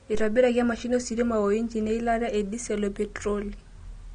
eitobirakaki te mashini ositima o injin eilata e disel o petiroli.